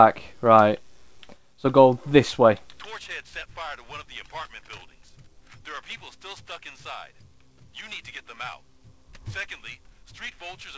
back. Right. So go this way. Torchhead set fire to one of the apartment buildings. There are people still stuck inside. You need to get them out. Secondly, street vultures